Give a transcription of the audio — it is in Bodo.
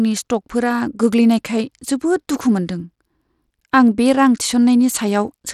स्टकफोरा गोग्लैनायखाय जोबोद दुखु मोनदों। आं बे रां थिसननायनि सायाव